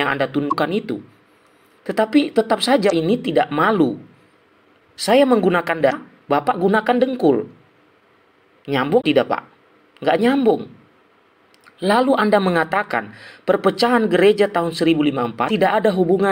yang Anda tunjukkan itu. Tetapi tetap saja ini tidak malu. Saya menggunakan data, Bapak gunakan dengkul. Nyambung tidak, Pak? Nggak nyambung. Lalu Anda mengatakan perpecahan gereja tahun 1054 tidak ada hubungan